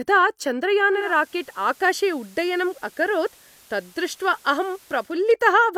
यदा चन्द्रयानराकेट् आकाशे उड्डयनम् अकरोत् तद्दृष्ट्वा अहं प्रफुल्लितः